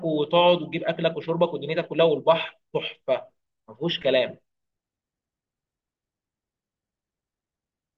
وتقعد وتجيب اكلك وشربك ودنيتك كلها والبحر تحفه ما فيهوش كلام